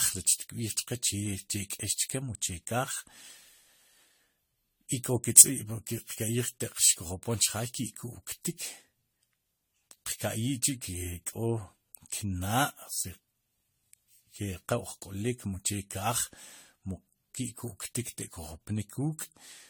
tkb'ii chqe che k'ex chke mu che kaaj, y k'o ke tz'i' pur te'q xki'qka'yij, xkujjopon chjaay ki'ku'ktik, qka'yij chi' ke k'o naa' si ke qa uj k'olik mu che kaaj, mu ki'ku'ktik aataq kujopnik k'uuk'